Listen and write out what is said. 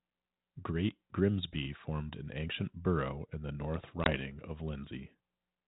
Great Grimsby formed an ancient Borough in the North Riding of Lindsey.